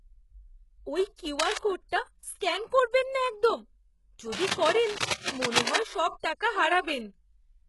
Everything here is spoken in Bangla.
ওই কিউআর কোডটা স্ক্যান করবেন না একদম। যদি করেন, মনে হয় সব টাকা হারাবেন।